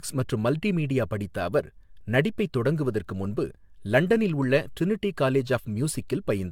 மற்றும் மல்டிமீடியா படித்த அவர், நடிப்பைத் தொடங்குவதற்கு முன்பு லண்டனில் உள்ள டிரினிட்டி காலேஜ் ஆஃப் மியூசிக்கில்